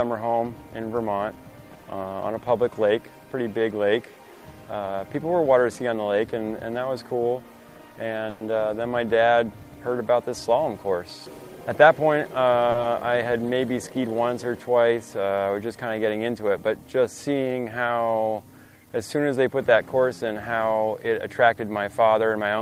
summer home in Vermont uh, on a public lake, pretty big lake. Uh, people were water skiing on the lake and, and that was cool. And uh, then my dad heard about this slalom course. At that point, uh, I had maybe skied once or twice. Uh, I was just kind of getting into it, but just seeing how as soon as they put that course in, how it attracted my father and my